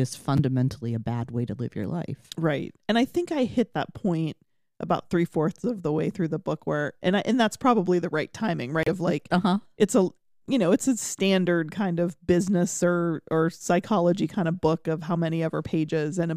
is fundamentally a bad way to live your life. Right. And I think I hit that point about three fourths of the way through the book where and I and that's probably the right timing, right? Of like uh-huh. it's a you know, it's a standard kind of business or or psychology kind of book of how many ever pages and